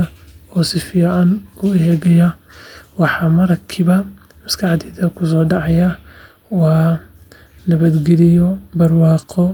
oo si fiican u eegaya, waxa markiiba maskaxdayda ku soo dhacaya waa nabadgelyo, barwaaqo